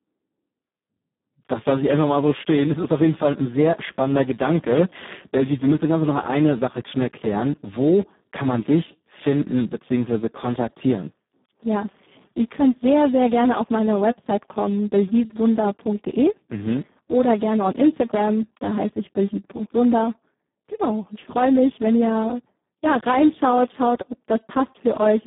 Das lasse ich einfach mal so stehen. Das ist auf jeden Fall ein sehr spannender Gedanke. Belgit, wir müssen ganz noch eine Sache schnell klären. Wo kann man dich finden bzw. kontaktieren? Ja, ihr könnt sehr, sehr gerne auf meine Website kommen, belgitsunder.de mhm. oder gerne on Instagram, da heiße ich belgit.sunder. Genau, ich freue mich, wenn ihr ja, reinschaut, schaut, ob das passt für euch,